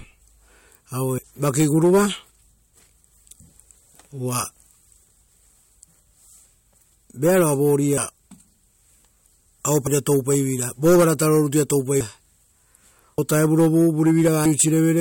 Vearoa ita eva vakia osia aupavira toupaiveira, vo varataro rutuia. Ovutarovu oaia